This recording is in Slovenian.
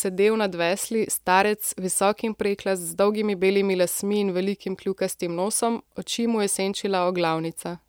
sedel nad vesli, starec, visok in preklast z dolgimi belimi lasmi in velikim kljukastim nosom, oči mu je senčila oglavnica.